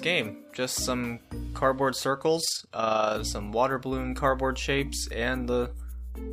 game. Just some cardboard circles, uh, some water balloon cardboard shapes, and the